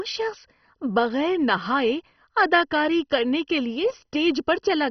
شخص بغیر نہائے اداکاری کرنے کے لیے اسٹیج پر چلا